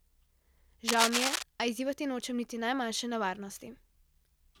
Žal mi je, a izzivati nočem niti najmanjše nevarnosti.